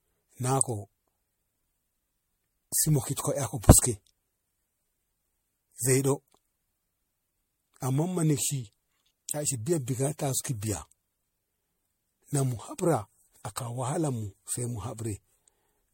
nako simikti ka eh ka biske zaiɗo amma munakshi a ishi diya kashi ki diya an mu habra a ka wahala mu sai mu habre